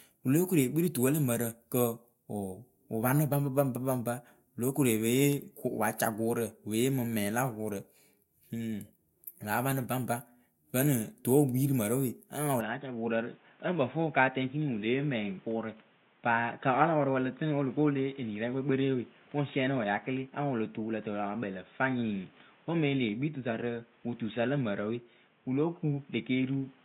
wɨle koru ekpi rɨ tuwe lǝ mǝrǝ kɨ wʊ wɨ panɨ baŋba baŋba baŋba baŋba wɨlo kore epeyee kɨ wɨ pa ca gʊʊrǝ wɨ pe yee mɨŋ mɛŋ la gʊʊrǝ. wɨ la panɨ baŋba vǝnɨŋ tuwe wɨ kpii rɨ mǝrɨwe we anyɩŋ wɨ ya wɨla ca gʊʊrǝ rɨ ǝŋ bǝ fɨwʊ katɛŋ kiniŋ wɨle yee mɛŋkʊʊrǝ paaa wala pɔrʊwǝ ǝlǝ tɨnɨ wǝ wɨ loko wɨ lée yee enirɛŋ kpekperee we awɨŋ sɩɛnɩ wɨ yakɩlɛ anyɩŋ lotuu wɨ lǝ tɨ wɨ la pa kpɛ lǝ fayɩŋ wǝ mɨŋ e lee kpii tusa rɨ wɨ tusa lǝ mǝrǝ we wɨ lóo kuŋ lë keriwu